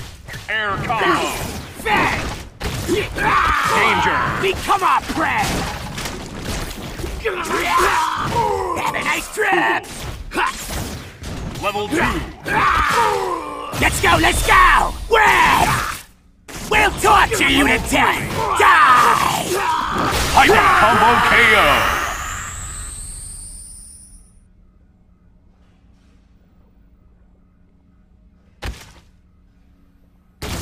Air combo. Fang. Danger. Become our prey. Nice trip! Level two. Let's go, let's go! Red! We'll torture you to death! Die! Hyper Combo